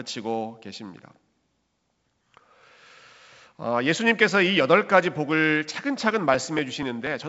가르치고 계십니다. 아, 예수님께서 이 여덟 가지 복을 차근차근 말씀해 주시는데 저는